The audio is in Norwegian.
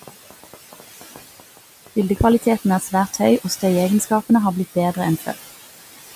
Bildekvaliteten er svært høy, og støyegenskapene har blitt bedre enn før.